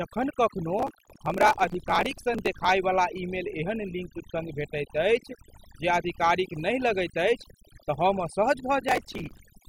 जखन कखनो हमरा आधिकारिक सन देखाइवला ईमेल एहन लिङ्क सङ्ग भेटैत अछि जे आधिकारिक नहि लगैत अछि तँ हम असहज भऽ जाइत छी।